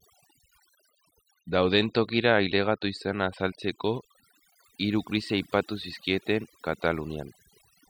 Dauden tokira ailegatu izana azaltzeko, hiru krisi aipatu zizkieten Katalunian.